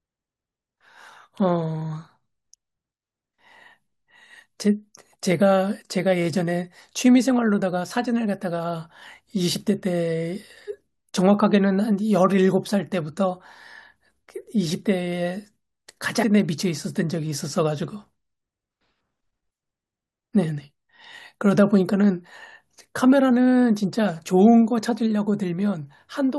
어, 제, 제가, 제가 예전에 취미생활로다가 사진을 갖다가 20대 때, 정확하게는 한 17살 때부터 20대에 가장 사진에 미쳐 있었던 적이 있었어가지고. 네네. 그러다 보니까는 카메라는 진짜 좋은 거 찾으려고 들면 한도